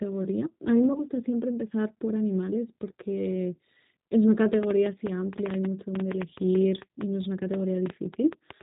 categoría. A mí me gusta siempre empezar por animales porque es una categoría así amplia, hay mucho donde elegir y no es una categoría difícil.